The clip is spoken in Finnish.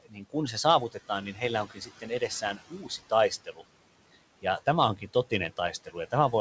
niin kun se saavutetaan, niin heillä onkin sitten edessään uusi taistelu. Ja tämä onkin totinen taistelu, ja tämä voi